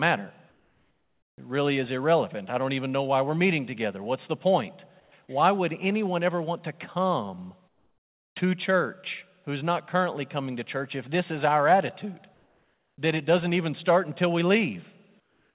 matter. It really is irrelevant. I don't even know why we're meeting together. What's the point? Why would anyone ever want to come to church who's not currently coming to church if this is our attitude? That it doesn't even start until we leave.